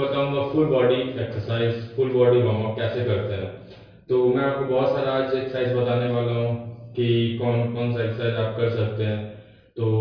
बताऊंगा full body exercise full body warm up कैसे करते हैं तो मैं आपको बहुत सारा आज एक्सरसाइज बताने वाला हूँ कि कौन कौन सा एक्सरसाइज आप कर सकते हैं तो